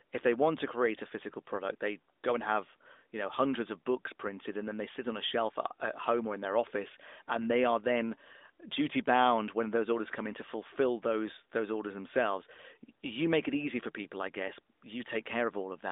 if they want to create a physical product, they go and have you know hundreds of books printed, and then they sit on a shelf at, at home or in their office, and they are then duty bound when those orders come in to fulfill those those orders themselves. You make it easy for people, I guess. You take care of all of that,